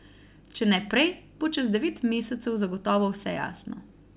Če ne prej, bo čez devet mesecev zagotovo vse jasno.